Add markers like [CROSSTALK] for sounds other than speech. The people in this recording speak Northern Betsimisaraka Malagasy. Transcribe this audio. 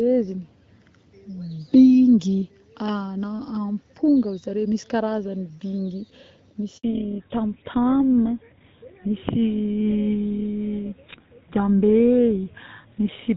vilezigny [NOISE] pingy a non amponga ozy zare misy karazagny ny pingy misy tam-tam ,misy [HESITATION] jambey ,misy